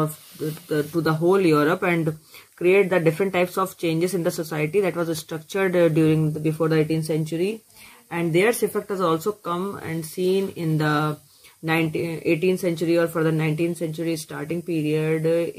of the, the, to the whole europe and create the different types of changes in the society that was structured uh, during the, before the 18th century and their effect has also come and seen in the 19, 18th century or for the 19th century starting period